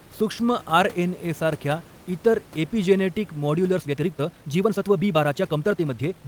सूक्ष्म आरएनएसारख्या इतर एपिजेनेटिक मॉड्यूलर्स व्यतिरिक्त, जीवनसत्व बी बाराच्या कमतरतेमध्ये